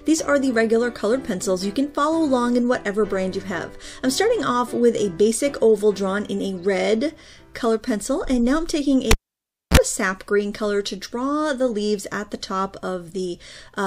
These are the regular colored pencils. You can follow along in whatever brand you have. I'm starting off with a basic oval drawn in a red color pencil and now I'm taking a a sap green color to draw the leaves at the top of the, uh,